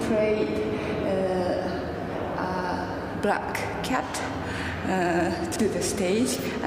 prayed uh, uh, black cat uh, to the stage